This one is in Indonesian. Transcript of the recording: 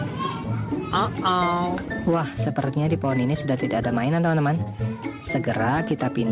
Uh-oh. Wah, sepertinya di pohon ini sudah tidak ada mainan, teman-teman. Segera kita pindah